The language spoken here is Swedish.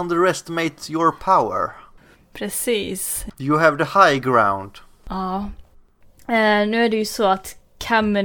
underestimate your power. Precis. You have the high ground. Ja. Eh, nu är det ju så att Camenus,